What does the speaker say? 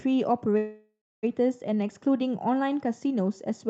three operators and excluding online casinos as